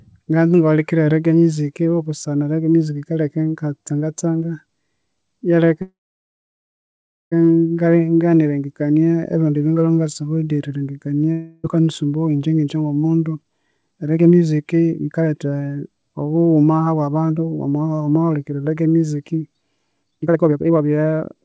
Nganza ingahulikirira e ragae music, obusana ragae music yikaleka ingatsangatsanga, iyaleka inga ingaghana erilengekania ebindi ebyangalwe ngalengekania bikanyisumbugha ingye ngingye ngomundu. A ragae music yikaletha obughuma habwabandu wama wamahulikirira e ragae music yikaleka iwa- iwabya